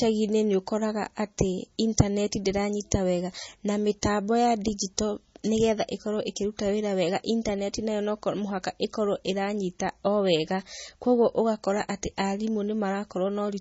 ĩcagi-inĩ nĩ ũkoraga atĩ intaneti ndĩranyita wega, na mĩtambo ya ndigito nĩgetha ĩkorwo ĩkĩruta wĩra wega, intaneti nayo no mũhaka ĩkorwo nĩ ĩranyĩta o wega. Koguo ũgakora atĩ arimũ nĩ marakorwo na ũritũ